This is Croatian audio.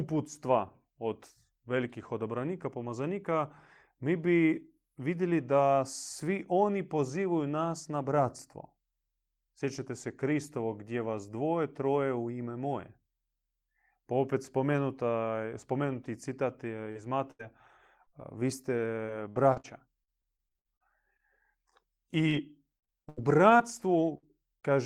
uputstva od velikih odabranika, pomazanika, mi bi vidjeli da svi oni pozivaju nas na bratstvo. Sjećate se Kristovo gdje vas dvoje, troje u ime moje. Pa opet spomenuta, spomenuti citat iz Mate, e, vi ste braća. I u bratstvu, kaže,